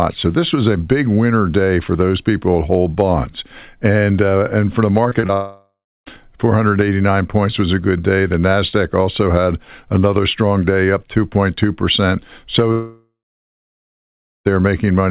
So this was a big winner day for those people who hold bonds, and uh, and for the market, 489 points was a good day. The Nasdaq also had another strong day, up 2.2 percent. So it was there making